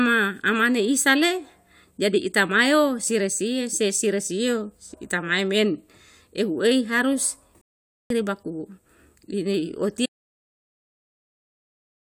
Olama mane isa le jadi itama yo si resiye, se si resiyo itama emen ehu ei harus baku irei otiye